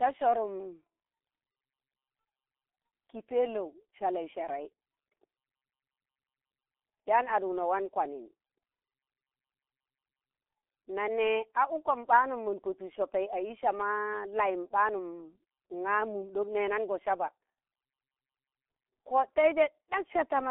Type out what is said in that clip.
ta sọrum ki pelou sali sẹrẹi yaan adụgnọ wan kwaniṇ na nẹ a ukam ɓaanum mọn kọtụk sọpẹi a i sama layim ɓaanum ṇga mum ɗok nẹnaṇgọ saba, kọtẹije ɗasa tama